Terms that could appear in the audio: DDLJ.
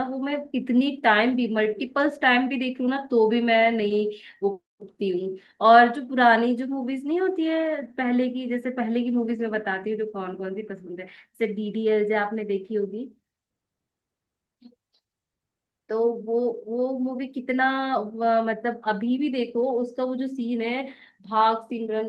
वो मैं कितनी टाइम भी मल्टीपल्स टाइम भी देख लूँ ना तो भी मैं नहीं वो उठती हूँ और जो पुरानी जो मूवीज नहीं होती है पहले की जैसे पहले की मूवीज में बताती हूँ जो कौन कौन सी पसंद है जैसे डीडीएलजे आपने देखी होगी तो वो वो मूवी कितना व- मतलब अभी भी देखो उसका वो जो सीन है भाग सिमरन